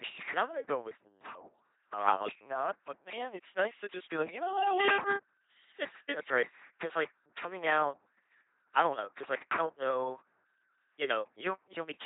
see? And I'm gonna go with no. Probably um, not, but man, it's nice to just be like, you know what, whatever. Yeah. It's it's That's... great because like coming out, I don't know, because like I don't know, you know, you'll you'll be